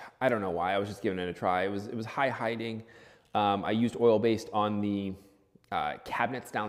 I don't know why, I was just giving it a try. It was, it was high hiding. Um, I used oil-based on the, uh, cabinets